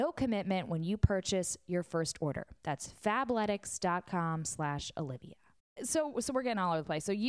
commitment when you purchase your first order. That's fabletics.com slash Olivia. So, so we're getting all over the place. So